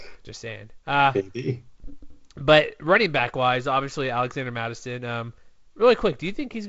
Just saying. Uh, Maybe. But running back wise, obviously Alexander Mattison. Um, really quick, do you think he's